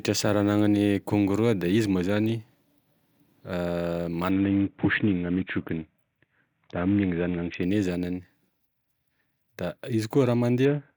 sara anagnan'e kangoroa da izy moa zany managna an'igny paosiny igny gname trokiny, da amigny gnagniseny e zanany, da izy koa raha mandeha